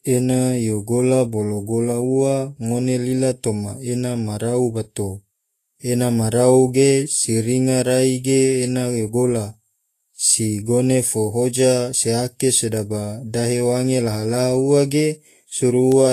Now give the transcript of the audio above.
ena yo gola bolo gola ua ngone lila toma ena marau bato, ena marau ge se ringa rai ge ena yo gola. se ngone fo hoja se ake sedaba dahe wange laha-laha ua ge suru ua